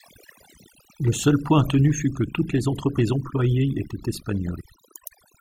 Le seul point tenu fut que toutes les entreprises employées étaient espagnoles.